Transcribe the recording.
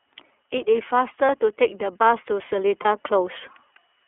it is faster to take the bus to Seletar Close